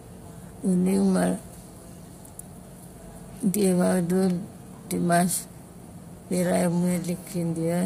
xuning ma dia vaudul dimas firai amu naalik sindia